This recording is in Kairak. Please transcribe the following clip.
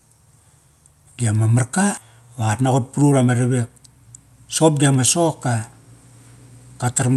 di ama marka va qat naqot parut ama ravek. Soqop di ama soka. Ka taram